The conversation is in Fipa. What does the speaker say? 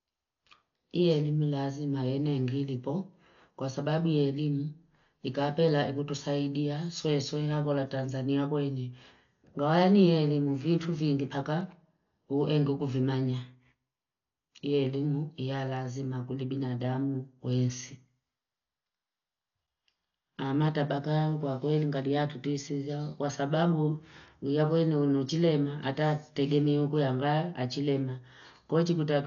Hii elimi lazima ene ngilipo, kwa sababu hii elimi ikapela ikutusaidia swe swe yako la Tanzania kwenye. Ngawani hii elimi vitu vindi paka uengu kufimanya. Hii elimi ya lazima kulibina damu kuhensi. Amata paka kwa kwenye ngadi hatu tuisiza. Kwa sababu iyakwenu ndo chilema ata tegemea angaye achilema kwahiyo yechutakiwe